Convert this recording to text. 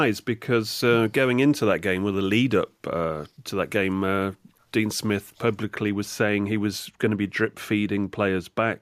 because uh, going into that game with the a lead up uh, to that game, uh, Dean Smith publicly was saying he was going to be drip feeding players back